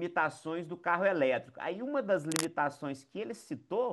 limitações do carro elétrico. Aí uma das limitações que ele citou